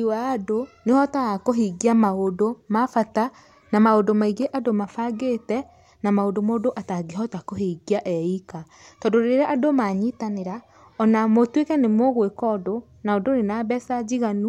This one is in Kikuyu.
wa andũ nĩũhotaga kũhingia maũndũ ma bata na maũndũ maingĩ andũ mabangĩte, na maũndũ mũndũ atangĩhota kũhingia eika. Tondũ rĩrĩa andũ manyitanĩra, ona mũtuĩke nĩ mũgwĩka ũndũ, nandũrĩ na mbeca njiganu,